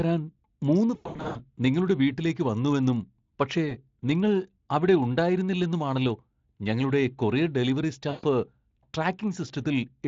തരാൻ മൂന്ന് തവണ നിങ്ങളുടെ വീട്ടിലേക്ക് വന്നുവെന്നും , പക്ഷെ നിങ്ങൾ അവിടെ ഉണ്ടായിരുന്നില്ലെന്നുമാണല്ലോ ഞങ്ങളുടെ കൊറിയർ ഡെലിവറി സ്റ്റാഫ് ട്രാക്കിംഗ് സിസ്റ്റത്തിൽ